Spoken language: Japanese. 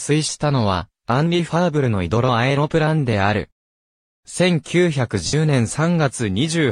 水したのは、アンリ・ファーブルのイドロアエロプランである。1910年3月28